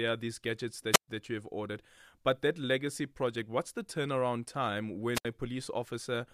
there are these gadgets that that you have ordered, but that legacy project, what's the turnaround time when a police officer